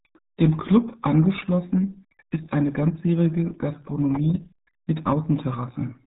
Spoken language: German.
Dem Club angeschlossen ist eine ganzjährige Gastronomie mit Außenterrasse.